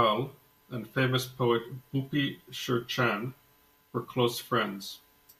Gopal and famous poet Bhupi Sherchan were close friends.